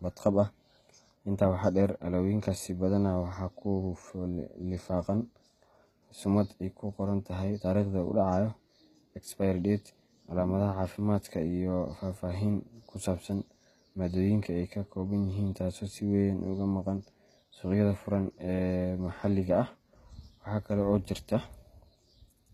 badqab ah. Intaa waxaa dheer, alaabooyinkaasi badanaa waxaa ku lifaaqan sumad ay ku qoran tahay taariikhda uu dhacayo expiry date, calaamadaha caafimaadka, iyo faahfaahin ku saabsan maaddooyinka ay ka kooban yihiin taasoo si weyn uga maqan suuqyada furan ee maxalliga ah. Waxaa kale oo jirta